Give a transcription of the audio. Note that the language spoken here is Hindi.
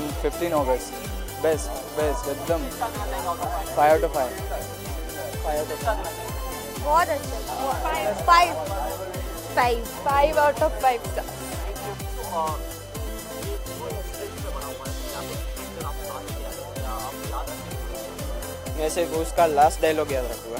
on fifteen August best best एकदम फाइव आउट फाइव फाइव बहुत अच्छा फाइव वैसे उसका लास्ट डायलॉग याद रखूंगा